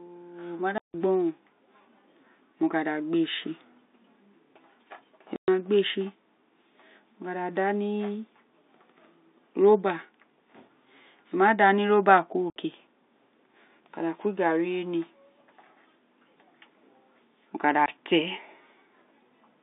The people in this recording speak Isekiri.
oma gbóròn mo ka da gbe tsi mo ma gbe tsi mo ka dà dà ní mo ma da ní iroba kuro ke mo ka da ko igarrí ní mo ka dá ti éè